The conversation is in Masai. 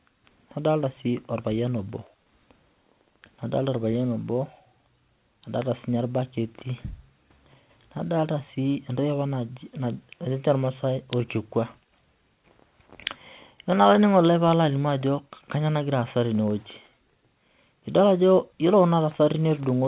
naodolta si orpayian obo adolta sininye irbaketi nadolta si entoki natejo irnaasai orkikua yiolo na olaininingoni lai palo ajo kanyio nagira aasa tenewueji idol ajo iyiolo kuna tasati netuuno